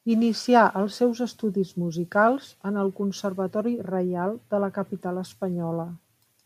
Inicià els seus estudis musicals en el Conservatori Reial de la capital espanyola.